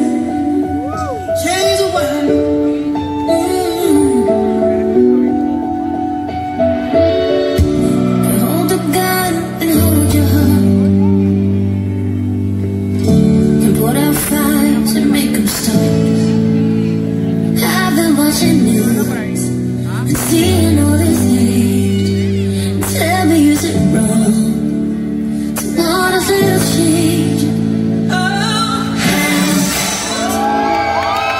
watching you and seeing all this hate. Tell me, is it wrong to wanna feel change? Oh, hey.